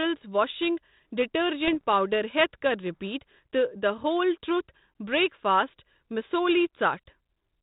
Washing detergent powder ہیٚتھ کر repeat تہٕ the whole truth breakfast مسوٗلی ژٹھ ۔